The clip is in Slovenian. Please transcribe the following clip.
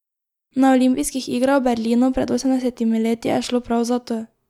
Na olimpijskih igrah v Berlinu pred osemdesetimi leti je šlo prav za to.